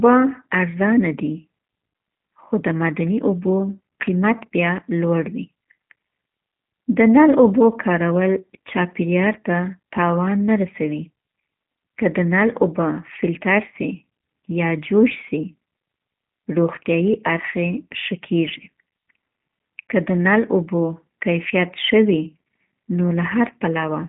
اوبه ارزانه دي، خو د مدني اوبو قیمت بیا لوړ وي. د نل اوبو کارول چاپېریال ته تاوان نه رسوي. که د نل اوبه فلټر سي یا جوش سي، روغتیایي اړخ یې ښه کېږي. که د نل اوبو کیفیت ښه وي، نو له هر پلوه